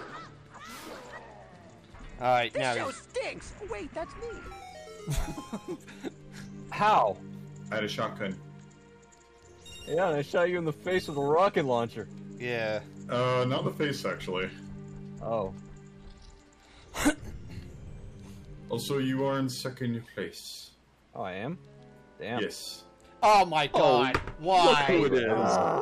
Alright, now. This show stinks! Wait, that's me! How? I had a shotgun. Yeah, and I shot you in the face with a rocket launcher. Yeah. Uh, not the face, actually. Oh. also, you are in second place. Oh, I am? Damn. Yes. Oh my oh, god! Oh, Why? Look who it is.